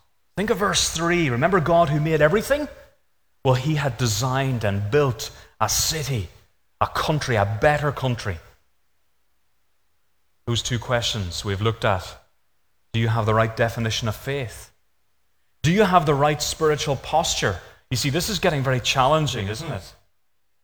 Think of verse 3. Remember God who made everything? Well, he had designed and built a city a country, a better country? Those two questions we've looked at. Do you have the right definition of faith? Do you have the right spiritual posture? You see, this is getting very challenging, isn't it?